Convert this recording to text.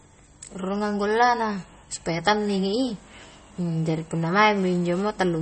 rurungang gollana, supaya tanningi i, jari punna maingi mi injomo tallung